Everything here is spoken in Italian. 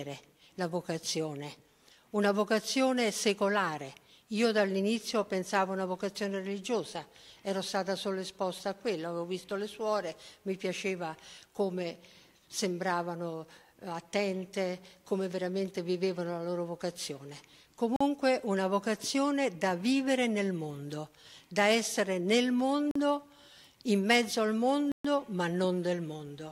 la vocazione, una vocazione secolare. Io dall'inizio pensavo una vocazione religiosa, ero stata solo esposta a quello, avevo visto le suore, mi piaceva come sembravano eh, attente come veramente vivevano la loro vocazione. Comunque una vocazione da vivere nel mondo, da essere nel mondo, in mezzo al mondo, ma non del mondo.